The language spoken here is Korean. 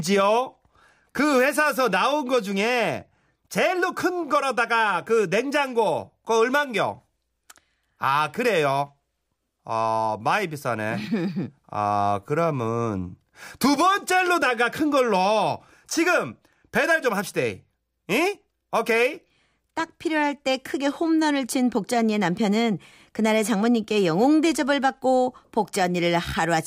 대리점이지요. 그 회사에서 나온 거 중에 제일로 큰 거라다가 그 냉장고 그 얼만겨? 아 그래요. 어, 많이 비싸네. 아, 그러면 두 번째로다가 큰 걸로 지금 배달 좀 합시다. 응? 오케이. 딱 필요할 때 크게 홈런을 친 복자 언니의 남편은 그날의 장모님께 영웅 대접을 받고 복자 언니를 하루아침에